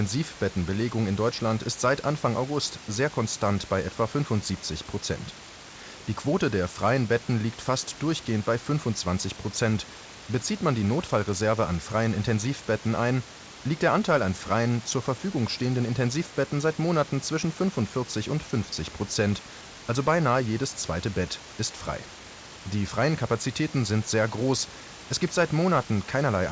Intensivbettenbelegung in Deutschland ist seit Anfang August sehr konstant bei etwa 75 Prozent. Die Quote der freien Betten liegt fast durchgehend bei 25 Prozent. Bezieht man die Notfallreserve an freien Intensivbetten ein, liegt der Anteil an freien, zur Verfügung stehenden Intensivbetten seit Monaten zwischen 45 und 50 Prozent, also beinahe jedes zweite Bett ist frei. Die freien Kapazitäten sind sehr groß, es gibt seit Monaten keinerlei